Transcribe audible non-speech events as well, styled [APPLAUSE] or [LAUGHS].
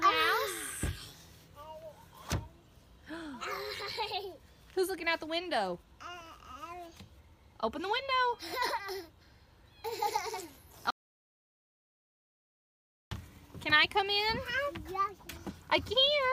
ah. house? [LAUGHS] Who's looking out the window? Open the window. Can I come in? I can.